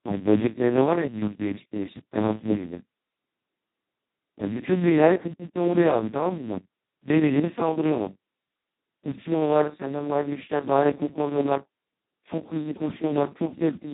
Hani böcekleri de var ya bunlar değişik değişik. Tarantula gibi. Ya bütün dünyayı kasıp kavuruyor abi tamam mı bunlar? Deli gibi saldırıyorlar. Uçuyorlar. Senden daha güçlüler. Daha iyi koku alıyorlar. Çok hızlı koşuyorlar. Çok yırtıcılar.